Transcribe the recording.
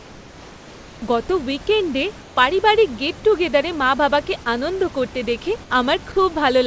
গত উইকেণ্ডে পারিবারিক গেট টুগেদারে মা বাবাকে আনন্দ করতে দেখে আমার খুব ভালো